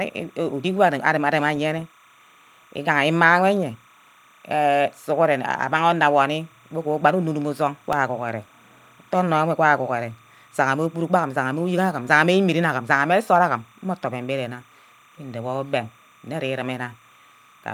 arem ayenne igaha ima wor ye eh sughuren amang onor aworni kuku ugbanne unimi isong wan aguhure nton onor wan aguhure saghamme ogbo-buram, saghamme uyen agim, saghamme imeren agim saghame nsort agim mme utu oven mbe ere-nna ke ndewor ogbem nne jereme nna